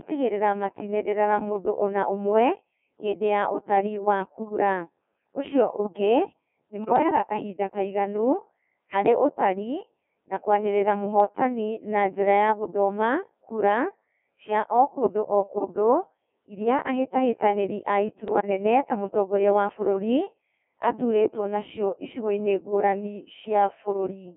gũtigĩrĩra matinenderera mũndũ ona ũmwe, hĩndĩ ya ũtari wa kura. Ũcio ũngĩ, nĩ moyaga kahinda kaiganu harĩ ũtari na kwanĩrĩra mũhotani na njĩra ya gũthoma kura cia o kũndũ o kũndũ iria ahĩtahĩtanĩri a iturwa nene ta mũtongoria wa bũrũri athurĩtwo nacio icigo-inĩ ngũrani cia bũrũri.